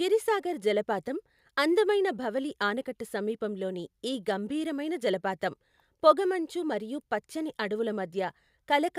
గిరిసాగర్ జలపాతం, అందమైన భవలీ ఆనకట్ట సమీపంలోని ఈ గంభీరమైన జలపాతం, పొగమంచు మరియు పచ్చని అడవుల మధ్య